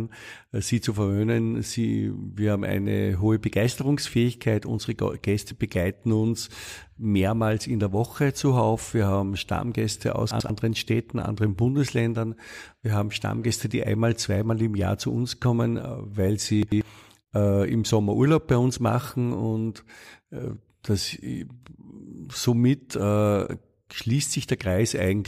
äh, sie zu verwöhnen. Sie, wir haben eine hohe Begeisterungsfähigkeit. Unsere Gäste begleiten uns mehrmals in der Woche zuhauf. Wir haben Stammgäste aus anderen Städten, anderen Bundesländern. Wir haben Stammgäste, die einmal, zweimal im Jahr zu uns kommen, äh, weil sie äh, im Sommer Urlaub bei uns machen und äh, das somit äh, schließt sich der Kreis eigentlich